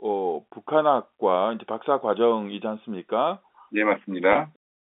어, 북한학과 이제 박사 과정이지 않습니까? 예, 맞습니다.